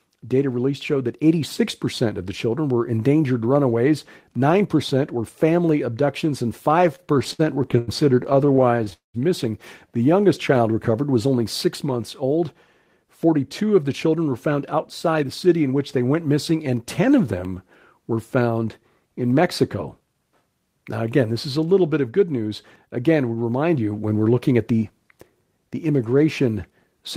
Data released showed that 86% of the children were endangered runaways, 9% were family abductions, and 5% were considered otherwise missing. The youngest child recovered was only six months old. 42 of the children were found outside the city in which they went missing, and 10 of them were found in Mexico. Now, again, this is a little bit of good news. Again, we remind you when we're looking at the, the immigration